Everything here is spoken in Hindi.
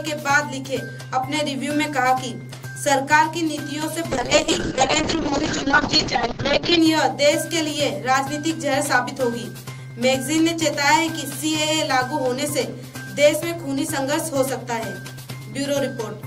के बाद लिखे अपने रिव्यू में कहा कि सरकार की नीतियों से भले ही नरेंद्र मोदी चुनाव जीत जाए लेकिन यह देश के लिए राजनीतिक जहर साबित होगी मैगजीन ने चेताया है कि सीएए लागू होने से देश में खूनी संघर्ष हो सकता है ब्यूरो रिपोर्ट